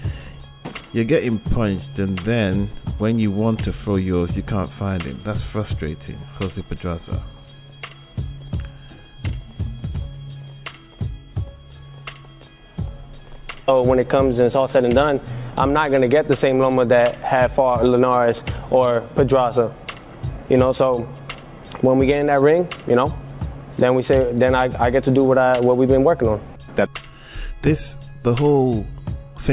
You're getting punched, and then when you want to throw yours, you can't find him. That's frustrating. Jose Pedraza. So when it comes and it's all said and done, I'm not going to get the same Loma that had fought Linares or Pedraza. You know, so when we get in that ring, you know, then we say, then I, I get to do what I what we've been working on. That this the whole thing